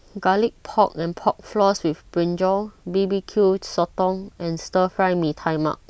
Garlic Pork and Pork Floss with Brinjal B B Q Sotong and Stir Fry Mee Tai Mak